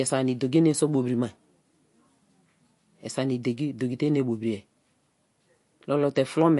saki ani dogii ene so bobirima, jaa saki ani dogii idogii te ene bobirie. Lolo te flome